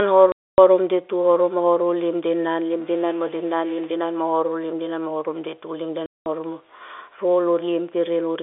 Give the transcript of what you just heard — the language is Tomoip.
horo. horom ndetu, horomohoro, liem denan. Liem denan mo denan, liem denan mo horo, liem danan mo horom ndetu. liem denan horo mo horo. roliem kere,